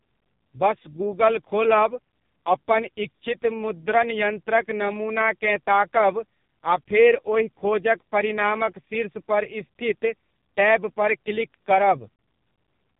बस Google खोलब, अपन इच्छित मुद्रण यन्त्रक नमूनाकेँ ताकब आ फेर ओहि खोजक परिणामक शीर्ष पर स्थित टैब पर क्लिक करब।